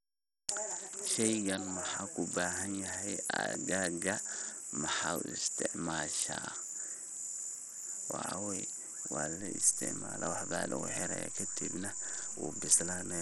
Sheeygan waxawaye u bahanyahay aag maxa u isticmashaa waxaway Wala isticmalah waxa ba lagu xeerah kadib wuubislanaya